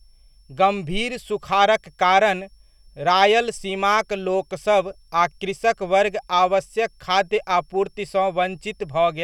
गम्भीर सुखाड़क कारण, रायलसीमाक लोकसब आ कृषक वर्ग आवश्यक खाद्य आपूर्तिसँ वञ्चित भऽ